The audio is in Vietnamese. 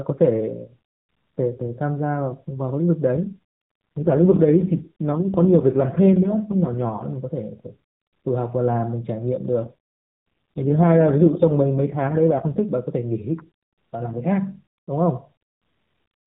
có thể để để tham gia vào, vào cái lĩnh vực đấy với cả lĩnh vực đấy thì nó cũng có nhiều việc làm thêm nữa không nhỏ nhỏ đâu, mình có thể, thể vừa học vừa làm mình trải nghiệm được cái thứ hai là ví dụ trong mấy mấy tháng đấy bà không thích bà có thể nghỉ và làm việc khác đúng không